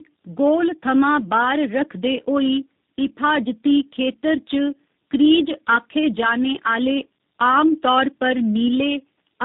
गोल थमां बाह्‌र रखदे होई हिफाजती खेतर च क्रीज आक्खे जाने आह्‌ले, आमतौर पर नीले,